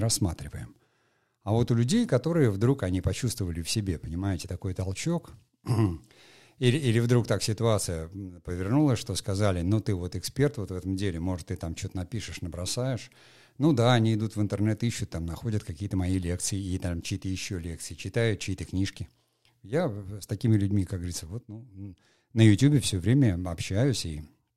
рассматриваем. А вот у людей, которые вдруг они почувствовали в себе, понимаете, такой толчок, или, или вдруг так ситуация повернулась, что сказали, ну ты вот эксперт вот в этом деле, может ты там что-то напишешь, набросаешь. Ну да, они идут в интернет, ищут, там находят какие-то мои лекции и там чьи-то еще лекции, читают чьи-то книжки. Я с такими людьми, как говорится, вот ну, на YouTube все время общаюсь и